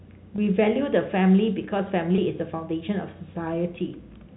we value the family because family is the foundation of society